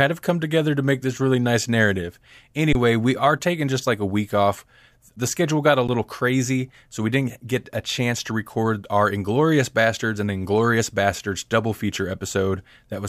kind of come together to make this really nice narrative. Anyway, we are taking just like a week off. The schedule got a little crazy, so we didn't get a chance to record our Inglourious Basterds and Inglorious Bastards double feature episode that was